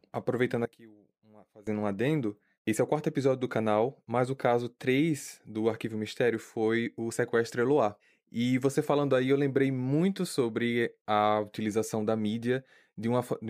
Aproveitando aqui, uma, fazendo um adendo. Esse é o quarto episódio do canal, mas o caso 3 do Arquivo Mistério foi o sequestro Eloá. E você falando aí, eu lembrei muito sobre a utilização da mídia de uma, de